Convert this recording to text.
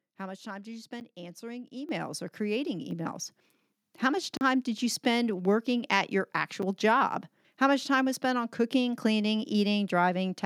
How much time did you spend answering emails or creating emails? How much time did you spend working at your actual job? How much time was spent on cooking, cleaning, eating, driving,